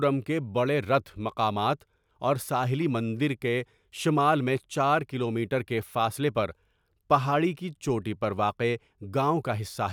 پورم کے بڑے رتھ مقامات اور ساحلی مندر کے شمال میں چار کلومیٹر کے فاصلے پر پہاڑی کی چوٹی پر واقع گاؤں کا حصہ